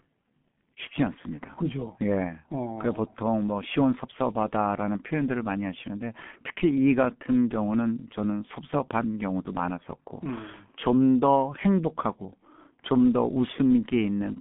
쉽지 않습니다. 그죠. 예. 어. 그 보통 뭐 시원섭섭하다라는 표현들을 많이 하시는데 특히 이 같은 경우는 저는 섭섭한 경우도 많았었고 음. 좀더 행복하고 좀 더 웃음이 있는